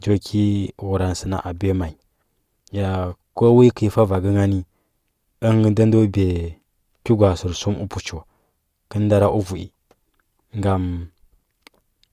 cho kə iiuuran səna abiya da ndo biya ki gware sərsum t puchi wa kəl ndara əuui ngam